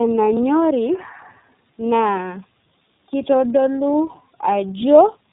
enanyori na kitodolu ajo